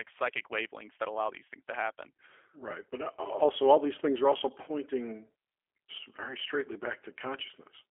like psychic wavelengths that allow these things to happen right but uh, also all these things are also pointing very straightly back to consciousness